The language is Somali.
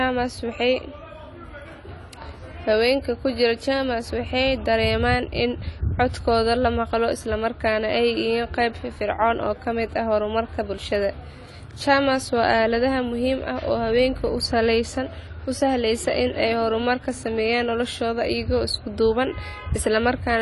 chamas waxay dareemaan in codkooda la maqlo islamarkaana ay yihiin qayb firfircoon oo ka mid ah horumarka bulshada. Chamas waa aalad muhiim ah oo haweenka u sahlaysa in ay horumar ka sameeyaan noloshooda iyagoo isku duuban isla markaana